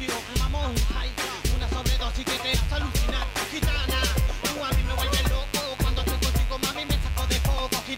o un high. Una sobredosis que te hace alucinar. Gitana, tú a mí me vuelves loco. Cuando estoy contigo, mami, me saco de foco,